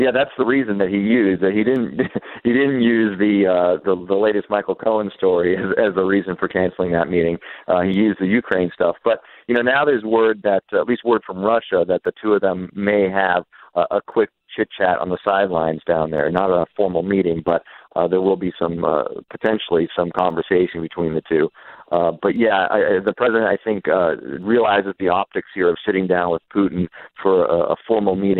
Yeah, that's the reason that he used that he didn't he didn't use the uh, the, the latest Michael Cohen story as, as a reason for canceling that meeting. Uh, he used the Ukraine stuff, but you know now there's word that uh, at least word from Russia that the two of them may have a, a quick chit chat on the sidelines down there, not a formal meeting, but uh, there will be some uh, potentially some conversation between the two. Uh, but yeah, I, the president I think uh, realizes the optics here of sitting down with Putin for a, a formal meeting